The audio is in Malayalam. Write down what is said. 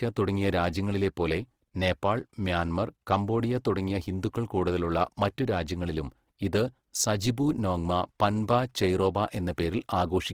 തുടങ്ങിയ രാജ്യങ്ങളിലെപ്പോലെ നേപ്പാൾ, മ്യാൻമർ, കംബോഡിയ തുടങ്ങിയ ഹിന്ദുക്കൾ കൂടുതലുള്ള മറ്റു രാജ്യങ്ങളിലും ഇത് സജിബു നോങ്മ പൻബ ചെയ്റോബ എന്ന പേരിൽ